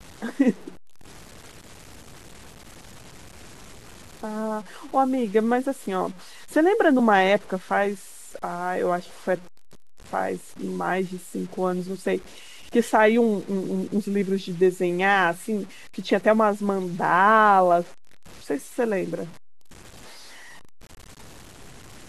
Ah, ô, amiga, mas assim, ó. Você lembra numa época, faz. Ah, eu acho que foi faz mais de cinco anos, não sei. Que saiu um- um- um- uns livros de desenhar, assim, que tinha até umas mandalas. Não sei se você lembra.